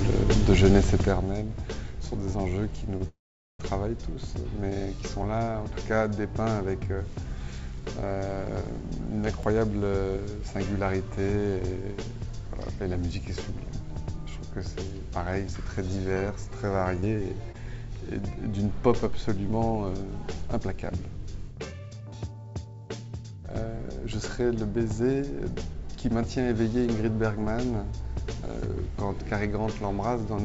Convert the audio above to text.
de jeunesse éternelle, sont des enjeux qui nous travaillent tous, mais qui sont là, en tout cas dépeints avec euh, euh, une incroyable singularité. Et, la musique est sublime. Je trouve que c'est pareil, c'est très divers, très varié, et, d'une pop absolument implacable. je serai le baiser qui maintient éveillée Ingrid Bergman euh, quand Cary Grant l'embrasse dans